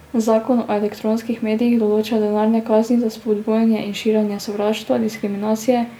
Zakon o elektronskih medijih določa denarne kazni za spodbujanje in širjenje sovraštva, diskriminacije,